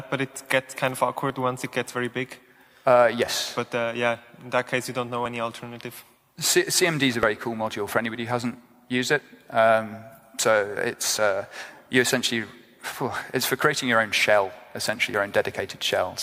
but it gets kind of awkward once it gets very big. Uh, yes. But uh, yeah, in that case, you don't know any alternative. C CMD is a very cool module for anybody who hasn't used it. Um, so it's uh, you essentially it's for creating your own shell, essentially your own dedicated shell.